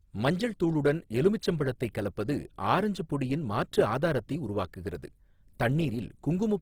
மஞ்சள் தூளுடன் எலுமிச்சம்பழத்தைக் கலப்பது ஆரஞ்சுப் பொடியின் மாற்று ஆதாரத்தை உருவாக்குகிறது, தண்ணீரில் குங்குமப்பூவை